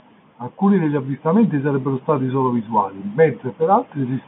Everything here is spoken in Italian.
Alcuni degli avvistamenti sarebbero stati solo visuali, mentre per altri